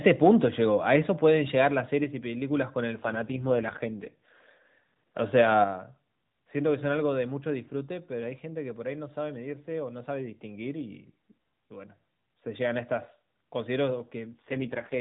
ese punto llegó. A eso pueden llegar las series y películas con el fanatismo de la gente. O sea, siento que son algo de mucho disfrute, pero hay gente que por ahí no sabe medirse o no sabe distinguir y, y bueno, se llegan a estas, considero que semi-tragedias,